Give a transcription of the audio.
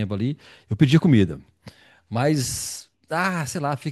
tempo ali, eu pedia comida. Mas, ah, sei lá, fica